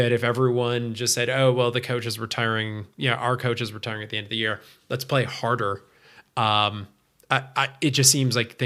that if everyone just said, "Oh, well, the coach is retiring," yeah, our coach is retiring at the end of the year. Let's play harder. Um, I, I, it just seems like